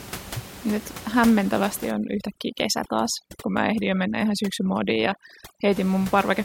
Nyt hämmentävästi on yhtäkkiä kesä taas, kun mä ehdin jo mennä ihan syksymoodiin ja heitin mun